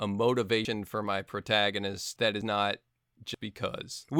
a motivation for my protagonist that is not just because.